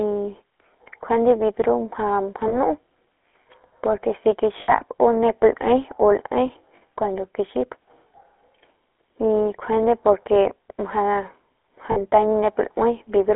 njuande biu dru mjau nuu porque si kixap u nep lae u lae cuando kixip y kjande porque majau ntaiñ nep lae biu dru